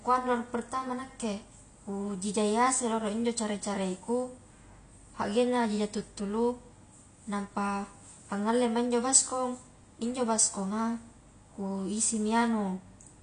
kuanu dolo pertama nake ku jijai hasai loro injo care-carengku hagengna jija tuttulu, nampa angallema njo baskom, injo baskomnga ku isimi anu,